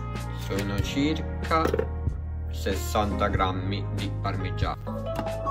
sono circa 60 grammi di parmigiano